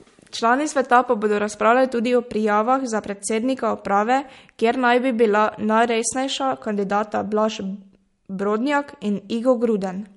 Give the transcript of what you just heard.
Člani sveta pa bodo razpravljali tudi o prijavah za predsednika uprave, kjer naj bi bila najresnejša kandidata Blaž Brodnjak in Igo Gruden.